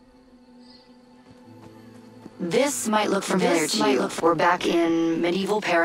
This might look familiar to you. We're back in medieval